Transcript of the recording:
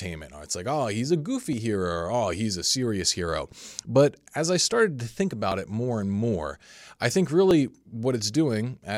entertainment. It's like, oh, he's a goofy hero, or, oh, he's a serious hero. But as I started to think about it more and more, I think really what it's doing,